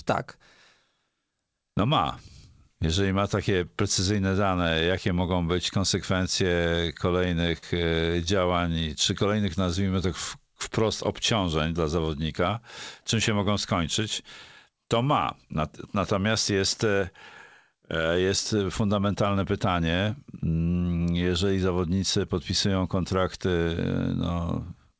tak. No ma. Jeżeli ma takie precyzyjne dane, jakie mogą być konsekwencje kolejnych e, działań, czy kolejnych, nazwijmy to wprost, obciążeń dla zawodnika, czym się mogą skończyć, to ma. Natomiast jest, e, e, jest fundamentalne pytanie, mm, jeżeli zawodnicy podpisują kontrakty no,